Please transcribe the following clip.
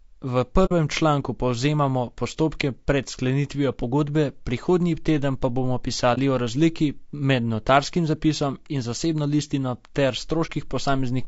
V prvem članku povzemamo postopke pred sklenitvijo pogodbe, prihodnji teden pa bomo pisali o razliki med notarskim zapisom in zasebno listino ter stroških posameznih